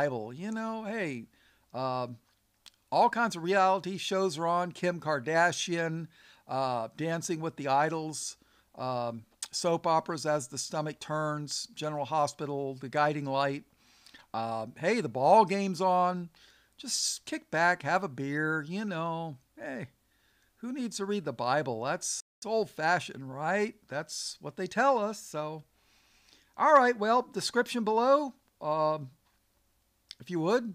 Bible? You know, hey, uh, all kinds of reality shows are on. Kim Kardashian, uh, Dancing with the Idols, um, soap operas as the stomach turns, General Hospital, The Guiding Light. Um, hey, the ball game's on. Just kick back, have a beer. You know, hey who needs to read the Bible? That's old fashioned, right? That's what they tell us. So, all right. Well, description below. Um, if you would